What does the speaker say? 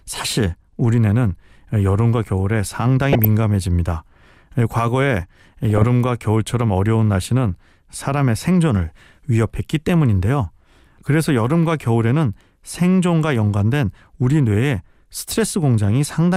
사실 우리네는 여름과 겨울에 상당히 민감해집니다. 과거에 여름과 겨울처럼 어려운 날씨는 사람의 생존을 위협했기 때문인데요. 그래서 여름과 겨울에는 생존과 연관된 우리 뇌의 스트레스 공장이 상당히